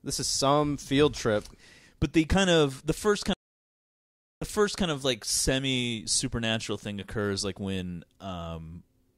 this is some field trip. But the kind of the first kind of like semi supernatural thing occurs like when um,